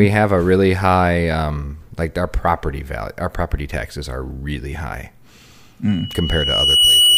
we have a really high, um, like our property value, our property taxes are really high mm. compared to other places.